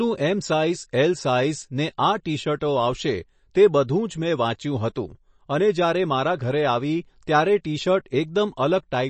આટલું M size L સાઇઝને આ ટી શર્ટો આવશે તે બધું જ મેં વાચ્યું હતું અને જ્યારે મારા ઘરે આવી ત્યારે ટી શર્ટ એકદમ અલગ